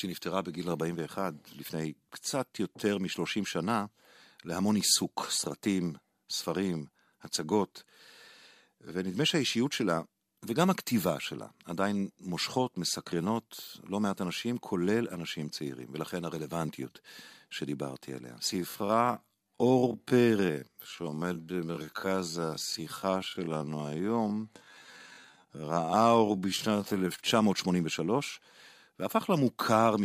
שהיא נפטרה בגיל 41, לפני קצת יותר מ-30 שנה, להמון עיסוק, סרטים, ספרים, הצגות, ונדמה שהאישיות שלה, וגם הכתיבה שלה, עדיין מושכות, מסקרנות, לא מעט אנשים, כולל אנשים צעירים, ולכן הרלוונטיות שדיברתי עליה. ספרה אור פרא, שעומד במרכז השיחה שלנו היום, ראה אור בשנת 1983, והפך לה מוכר